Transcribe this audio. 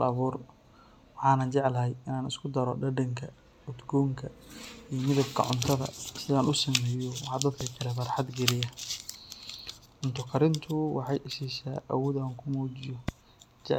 abuur, cunta Karinta waxeey isiisa xoriyad,